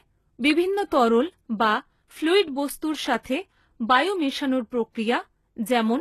বিভিন্ন তরল বা ফ্লুইড বস্তুর সাথে বায়ু মেশানোর প্রক্রিয়া যেমন